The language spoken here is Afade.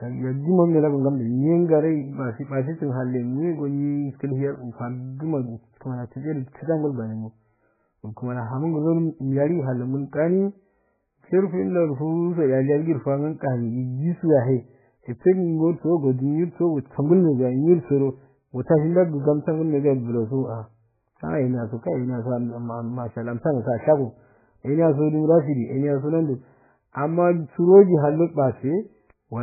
Yag yagima ahmehelaga ngamddu nyyengda yen pase pasesu halleh mo nyo nyeskihalleh fakguma gu kmani atchige atchiseye ah guwhaguko kmani hamo ngirnno imyali gani shirfu folu shiru gurfoni gani gi gisuya hey efekun gu su owdini suro asongoiyeye inyirssodo wasasun ndowgu gamgu angol negu ah bulogo ahh aha enoyago kayi ehiyaso mashalllah ashago eniyago rashidu eniyaso nando amma sirigi halddo ilpase